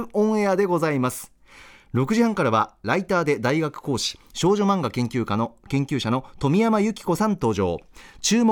オンエアでございます6時半からはライターで大学講師少女漫画研究家の研究者の富山由紀子さん登場注